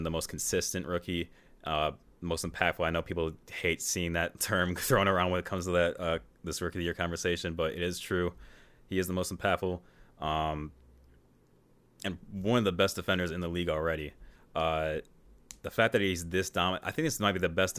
the most consistent rookie, uh, most impactful. I know people hate seeing that term thrown around when it comes to that uh, this rookie of the year conversation, but it is true. He is the most impactful, um, and one of the best defenders in the league already. Uh, the fact that he's this dominant, I think this might be the best